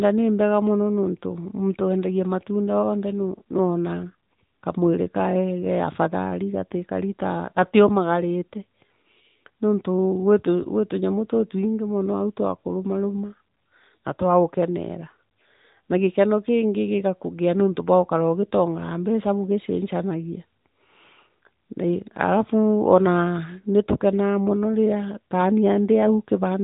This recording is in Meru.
niimboga mono nonto weendagia matunda oonthe noonaa kamwiri kae ge afadhali taa, gati umwagarite. Nontu kwi tonyamu tuotwingi mono au twakurumaruma, na twaukenera. Na gikono kingi kigakugey nontu bwa gukara ugitongaa mbeca bwi ancanagia. Halafu ona nitokenaa